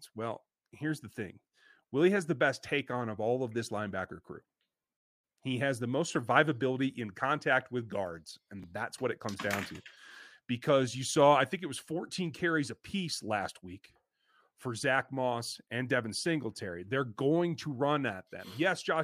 Well, here's the thing Willie has the best take on of all of this linebacker crew. He has the most survivability in contact with guards. And that's what it comes down to. Because you saw, I think it was 14 carries apiece last week for Zach Moss and Devin Singletary. They're going to run at them. Yes, Josh